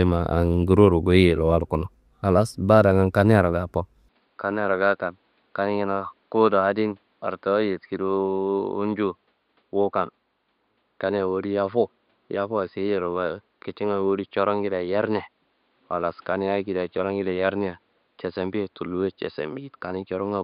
ma angroro goyiyeiro walkuno. Halas badanga kaniyaro gako, kaniyaro gakan, kani kina kuwudu adi artawuwa yediki dowo njo. Wukan, kaniya woli yafuwu, yafuwa seyiyero ma kicinga woli corongedea yerne. Halas kani akedia corongedea yerneya casambiye tullo casambi, kani coronga